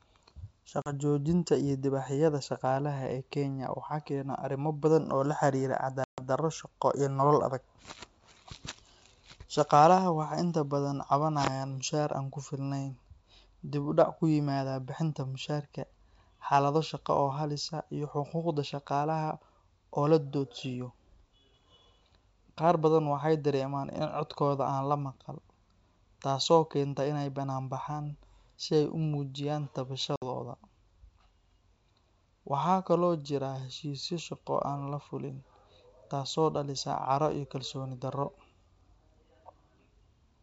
Shaqo joojinta iyo dibadbaxyada shaqaalaha ee Kenya waxaa keena arrimo badan oo la xiriira cadaalad-darro shaqo iyo nolol adag. Shaqaalaha waxay inta badan cabanayaan mushaar aan ku filnayn, dib u dhac ku yimaada bixinta mushaharka, xaalado shaqo oo halis ah, iyo xuquuqda shaqaalaha oo la duudsiiyo. Qaar badan waxay dareemaan in codkooda aan la maqal, taasoo keenta in ay ka banaanbaxaan si ay u muujiyaan tabashadooda. Waxaa kaloo jira heshiisyo shaqo oo aan la fulin, taasoo dhalisa caro iyo kalsooni-darro.